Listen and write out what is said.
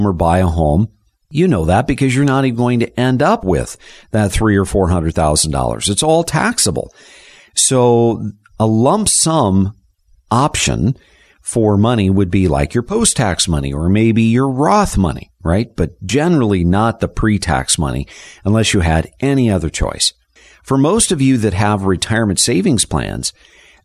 or buy a home. You know that because you're not even going to end up with that three or four hundred thousand dollars. It's all taxable. So a lump sum option for money would be like your post tax money or maybe your Roth money, right? But generally not the pre tax money unless you had any other choice. For most of you that have retirement savings plans,